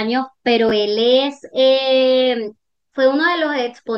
años, pero él es, eh, fue uno de los